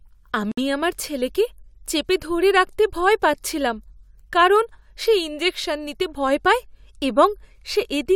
আমি আমার ছেলেকে চেপে ধরে রাখতে ভয় পাচ্ছিলাম কারণ সে ইনজেকশন নিতে ভয় পায় এবং সে এদিক